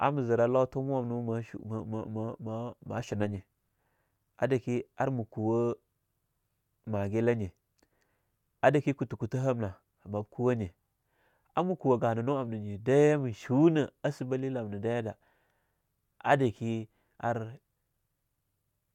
amah zirah lotumwamnu ma-ma-mah shunanye adake ar mah kwa magela nye, a dake kutah-kutaham na bab kuwahnye, ar ma kuwah gananu amna nyi dai ma shuna a sibalye lamna dei dah, a dake ar...